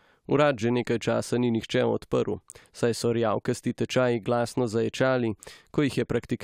Vrat že nekaj časa ni nihče odprl, saj so rjavkasti tečaji glasno zaječali, ko jih je praktikant